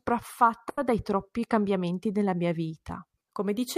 sopraffatta dai troppi cambiamenti della mia vita. Come dicevo,